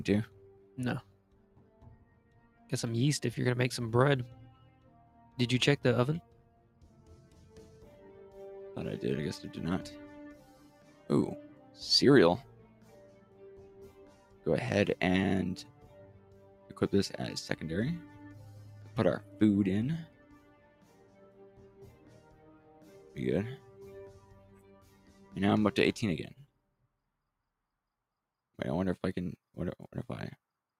too? No. Get some yeast if you're going to make some bread. Did you check the oven? Thought I did. I guess I did not. Ooh, cereal. Go ahead and equip this as secondary. Put our food in. Be good. And now I'm up to 18 again. Wait, I wonder if I can... What, if I...